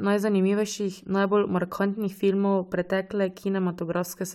najzanimivejših, najbolj markantnih filmov pretekle kinematografske